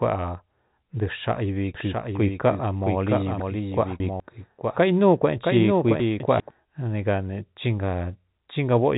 kuaꞌa ntɨꞌɨxaꞌa vi kui káꞌa molí ñivi kui kuaꞌa kainúu kueꞌén chi kui kuáꞌa ne aí na chí nga váꞌo